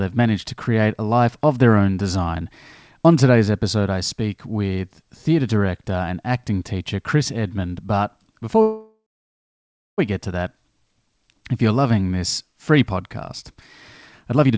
they've managed to create a life of their own design. On today's episode, I speak with theatre director and acting teacher Chris Edmond. But before we get to that, if you're loving this free podcast, I'd love you to